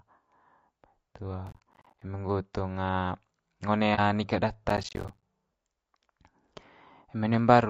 eme nggo tong ngo one nikah data sio eme one mbaru